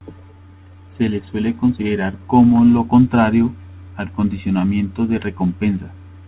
Se le suele considerar como lo contrario al condicionamiento de recompensa.